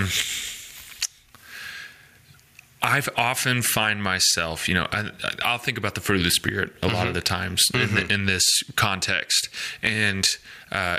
I've often find myself, you know, I, will think about the fruit of the spirit a mm-hmm. lot of mm-hmm. the times mm-hmm. in, the, mm-hmm. in this context, and uh,